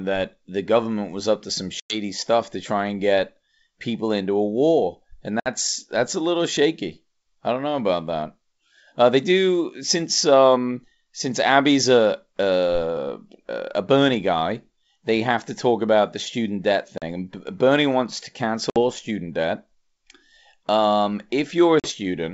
that the government was up to some shady stuff to try and get people into a war. And that's, that's a little shaky. I don't know about that. Uh, they do, since, um, since Abby's a, a, a Bernie guy, they have to talk about the student debt thing. And Bernie wants to cancel all student debt. Um, if you're a student,